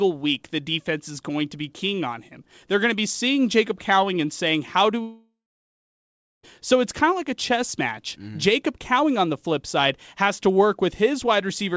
week the defense is going to be keying on him. They're going to be seeing Jacob Cowing and saying, How do So it's kind of like a chess match. mm Jacob Cowing, on the flip side, has to work with his wide receiver